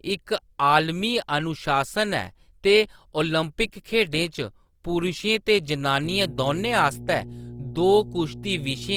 इक आलमी अनुशासन ऐ ते ओलंपिक खेढें च पुरशें ते जनानियें दौनें आस्तै दो कुश्ती विशें